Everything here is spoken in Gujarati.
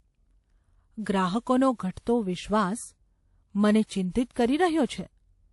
ગ્રાહકોનો ઘટતો વિશ્વાસ મને ચિંતિત કરી રહ્યો છે.